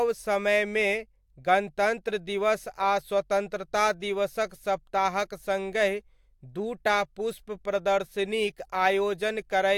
समयमे गणतन्त्र दिवस आ स्वतन्त्रता दिवसक सप्ताहक सङ्गहि दू टा पुष्प प्रदर्शनीक आयोजन करैत